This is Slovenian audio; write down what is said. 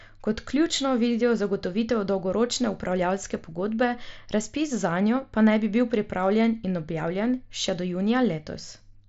Kot ključno vidijo zagotovitev dolgoročne upravljavske pogodbe, razpis zanjo pa naj bi bil pripravljen in objavljen še do junija letos.